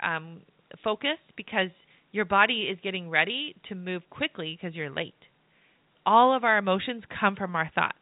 um, focused because your body is getting ready to move quickly because you're late. All of our emotions come from our thoughts.